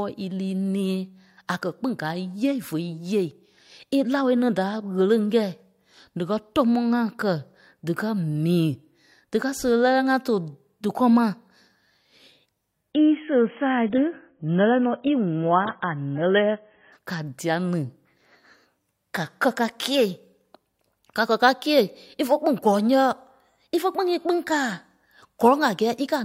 í líi nɛ̃ɛ. À kɛ̀ kpîŋ gáa íyeei, vé íyeei, é laoi ní da ɣéleŋ kɛ̂i, díkɛ tɔ́mɔŋ ŋa kɛ̀, díkɛ mii, díkɛ seɣe lɛ́lɛɛ ŋa too dí kɔŋ ma, í seɣe saai tí, nɛ́lɛɛi nɔ́ í ŋwaa a nɛ́lɛɛ. Ka dîa ni ká kɛ́ ká kîei, ka kɛ̀ ká kîei, ífe kpîŋ gɔ́lɔŋ yɛ̂ɛ- ífe kpîŋ í kpîŋ kaa. Gɔ́lɔŋ a gɛ́ɛ íkaa